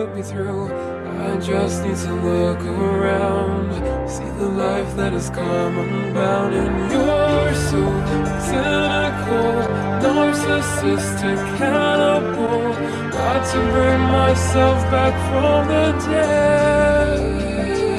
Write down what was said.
put me through. I just need to look around, see the life that has come unbound. And you're cynical, narcissistic, cannibal. Got to bring myself back from